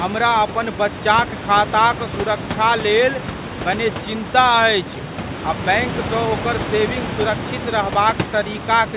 हमरा अपन बच्चाक खाताक सुरक्षाक लेल कने चिन्ता अछि आ बैंक स ओकर सेविंग सुरक्षित रहबा क तरीका